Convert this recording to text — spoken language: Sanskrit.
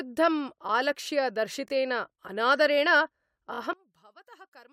वृद्धम् आलक्ष्य दर्शितेन अनादरेण अहं भवतः